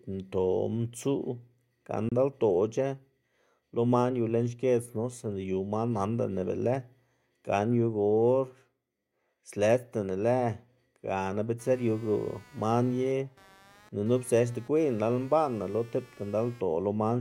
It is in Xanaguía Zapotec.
mto, mtsuꞌ gana ndaldoꞌc̲h̲a lo man yu lën xkiedznu, sinda yu man nandná be lë gana yuga or slelëdzdaná lë gana bitser yuga man i nup zëxda gwiyná lal mbaꞌnná lo tipta ndaldoꞌ lo man